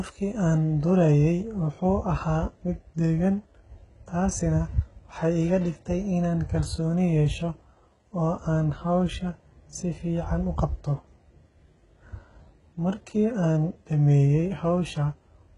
Qofkii aan durayay wuxuu ahaa mid deggan, taasina waxay iga dhigtay inaan kalsooni yeesho oo aan hawsha si fiican u qabto. Markii aan dhammeeyay hawsha,